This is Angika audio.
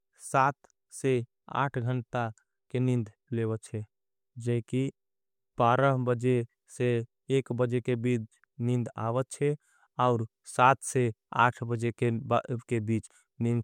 साथ से आठ घंटा के निन्द लेवचे। जैकि बारह बजे से एक बजे के बीच निन्द आवच्छे और साथ। से आठ बजे के बीच निन्द